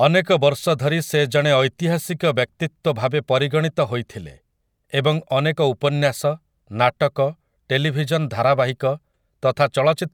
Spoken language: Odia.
ଅନେକ ବର୍ଷ ଧରି ସେ ଜଣେ ଐତିହାସିକ ବ୍ୟକ୍ତିତ୍ୱ ଭାବେ ପରିଗଣିତ ହୋଇଥିଲେ ଏବଂ ଅନେକ ଉପନ୍ୟାସ, ନାଟକ, ଟେଲିଭିଜନ ଧାରାବାହିକ ତଥା ଚଳଚ୍ଚିତ୍ରରେ